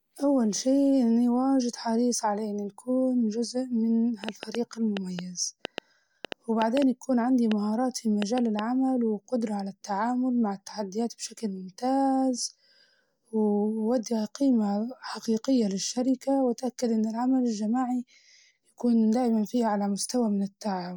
أول شي إني واجد حريص عليه إنه نكون جزء من هالفريق المميز، وبعدين يكون عندي مهارات في مجال العمل وقدرة على التعامل مع التدديات بشكل ممتاز، وأدي قيمة حقيقية للشركة وأتأكد إن العمل جماعي يكون دايماً فيه على مستوى من التعاون.